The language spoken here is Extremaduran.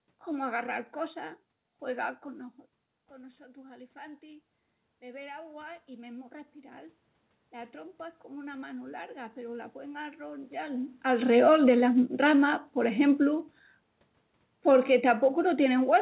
comu agarral cosas, juegal conos... conos sotrus alifantis, bebel augua i mesmu respiral. La trompa es comu una manu larga peru la puein arrollal alreol delas ramas, por exempru, porque tapocu no tienin